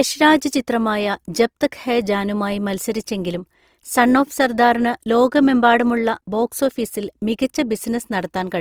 യഷ് രാജ് ചിത്രമായ ജബ് തക് ഹേ ജാനുമായി മത്സരിച്ചെങ്കിലും സൺ ഓഫ് സർദാറിന് ലോകമെമ്പാടുമുള്ള ബോക്സോഫീസിൽ മികച്ച ബിസിനസ് നടത്താൻ